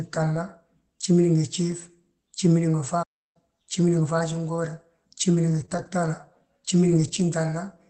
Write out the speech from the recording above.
ngi gjiif, gjimin ngi faaj, gjimin ngi faajingooda, gjimin ngi gtahtaala, gjimin ngi gjintahla